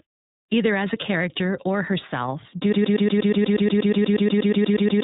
either as a character or herself, due